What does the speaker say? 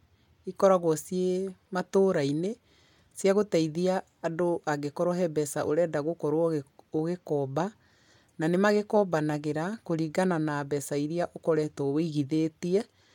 cikoragwo ciĩ matũũra-inĩ ciagũteithia andũ angĩkorwo he mbeca ũrenda gũkorwo ũgĩkomba na nanĩmagĩkombanagĩra kũringana na mbeca iria ũkoretwo wĩigithĩtie